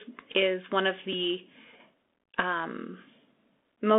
is one of the um, most